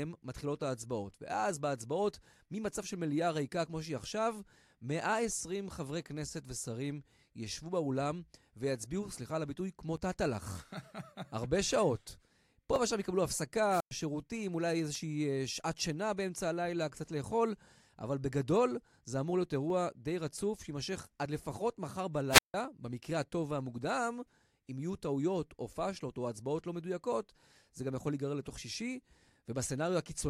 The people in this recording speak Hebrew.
מתחילות ההצבעות. ואז בהצבעות, ממצב של מליאה ריקה כמו שהיא עכשיו, 120 חברי כנסת ושרים ישבו באולם ויצביעו, סליחה על הביטוי, כמו טאטלח. הרבה שעות. פה ושם יקבלו הפסקה, שירותים, אולי איזושהי אה, שעת שינה באמצע הלילה, קצת לאכול, אבל בגדול זה אמור להיות אירוע די רצוף, שיימשך עד לפחות מחר בלילה, במקרה הטוב והמוקדם, אם יהיו טעויות או פאשלות או הצבעות לא מדויקות, זה גם יכול להיגרר לתוך שישי, ובסצנריו הקיצוני